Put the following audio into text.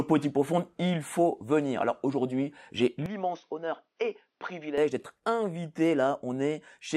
Géopolitique Profonde, il faut venir. Alors aujourd'hui, j'ai l'immense honneur et privilège d'être invité. Là, on est chez